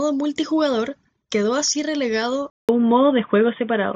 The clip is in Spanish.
multijugador quedó así relegado a un modo de juego separado.